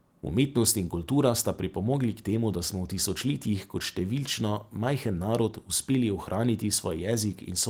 Umetnost in kultura sta pripomogli k temu, da smo v tisočletjih kot številčno majhen narod uspeli ohraniti svoj jezik in